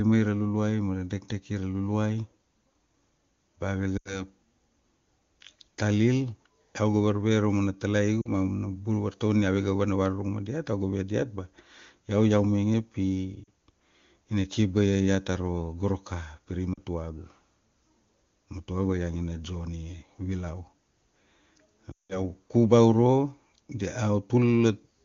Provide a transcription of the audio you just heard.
limai ra lululai mara dekdeki ra luluai ba ave talil, iau ga varve raumana talaigu ma aumana bul vartovo nina ave ga vana varurug ma diat iau ga ve diat ba iau iau mainge pi ina ki pa ia iat aro Goroka pirai matuagu, matuagu aiangina Joni Vilau, iau kuba uro diautula.